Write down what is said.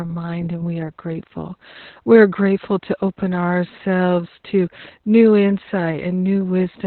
mind, and we are grateful. We're grateful to open ourselves to new insight and new wisdom